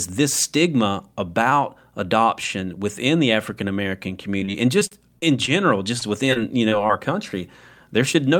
this stigma about adoption within the African American community, and just in general, just within you know our country. There should no